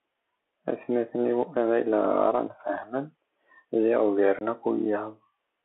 Atmaten-iw i ɣileɣ ɣran fehmen ziɣ ugaren akk wiyaḍ.